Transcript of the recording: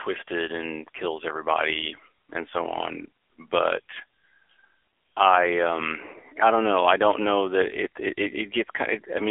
twisted and kills everybody and so on. But I um, I don't know. I don't know that it it, it gets kind of. I mean,